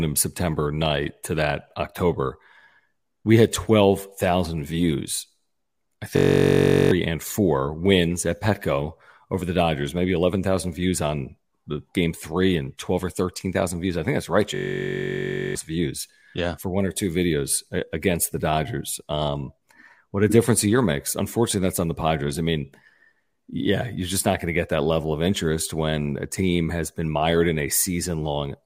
September night to that October. We had 12,000 views, I think, three and four wins at Petco over the Dodgers, maybe 11,000 views on the game three and 12 or 13,000 views. I think that's right, Jim, plus views yeah. for one or two videos uh, against the Dodgers. Um, what a difference a year makes. Unfortunately, that's on the Padres. I mean, yeah, you're just not going to get that level of interest when a team has been mired in a season long